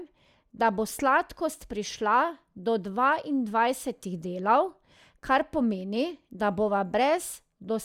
da bo sladkost prišla do dvaindvajsetih delov, kar pomeni, da bova brez